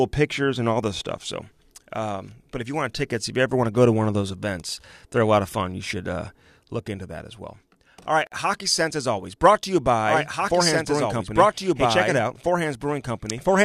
pictures and all this stuff. So, um, but if you want tickets, if you ever want to go to one of those events, they're a lot of fun. You should uh, look into that as well. All right, Hockey Sense as always, brought to you by Four Hands Brewing Company. Hey, check it out. Four